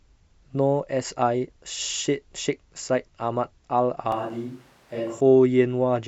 Noor S I Sheikh Sheikh Syed Ahmad Al Are Hadi and Ho Yen Wah